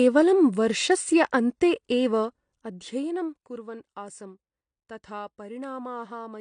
केवलं वर्षस्य अन्ते एव अध्ययनं कुर्वन् आसम्, तथा परिणामाः